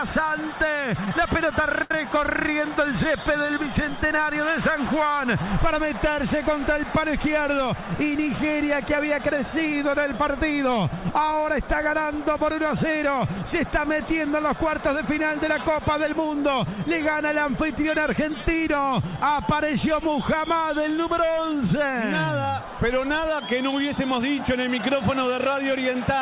rasante. La pelota recorriendo el césped del Bicentenario de San Juan. Para meterse contra el palo izquierdo. Y Nigeria que había crecido en el partido. Ahora está ganando por 1 a 0. Se está metiendo en los cuartos de final de la Copa del Mundo. Le gana el anfitrión argentino. Apareció Muhammad, el número 11. Nada, pero nada que no hubiésemos dicho en el micrófono de Radio Oriental.